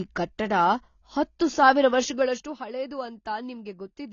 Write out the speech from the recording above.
ಕಟ್ಟಡ ಹತ್ತು ಸಾವಿರ ವರ್ಷಗಳಷ್ಟು ಹಳೇದು ಅಂತ ನಿಮ್ಗೆ ಗೊತ್ತಿದ್ಯಾ?